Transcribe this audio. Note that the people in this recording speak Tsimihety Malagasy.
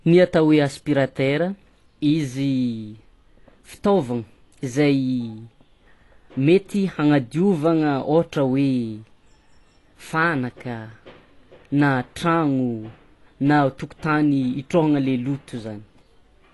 Ny atao hoe aspiratera izy fitaovana izay mety hagnadiovana ôhatra hoe fanaka na tragno na tokotany hitrôhana le loto zany.